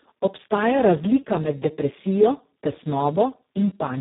Obstaja razlika med depresijo, tesnobo in